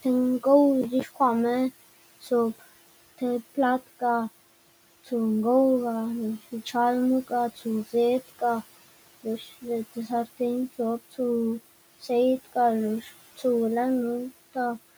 ti ngow ix̱ixkwaꞌma sob ti plat, ga tsu ngow ga lox ichalmu, ga tsu zed ga lox lëꞌ ti sarten sob tsu seid ga lox tsuwu lën knu ta